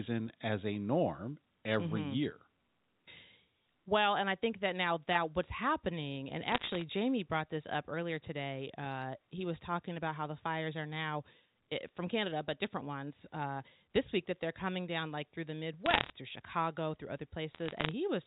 season as a norm every mm-hmm. year. Well, and I think that now that what's happening, and actually Jamie brought this up earlier today. Uh, he was talking about how the fires are now eh, from Canada, but different ones uh, this week that they're coming down like through the Midwest, through Chicago, through other places. And he was